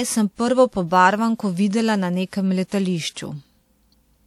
sem prvo pobarvanko videla na nekem letališču.